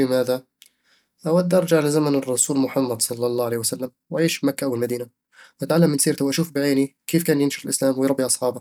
ولماذا؟ أود أرجع لزمن الرسول محمد صلى الله عليه وسلم وأعيش بمكة أو المدينة أتعلم من سيرته وأشوف بعيني كيف كان ينشر الإسلام ويربي أصحابه